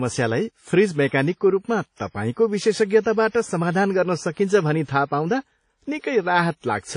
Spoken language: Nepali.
समस्यालाई फ्रिज मेकानिकको रूपमा तपाईँको विशेषज्ञताबाट समाधान गर्न सकिन्छ भनी थाहा पाउँदा निकै राहत लाग्छ।